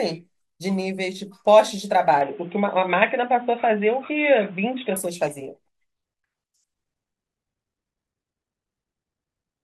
de níveis de postos de trabalho. O que uma, uma máquina passou a fazer o que 20 pessoas faziam.